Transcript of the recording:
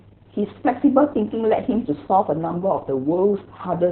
his flexible thinking led him to solve a number of the world's hardest